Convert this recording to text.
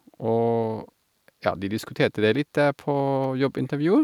Og, ja, de diskuterte det litt der på jobbintervjuet.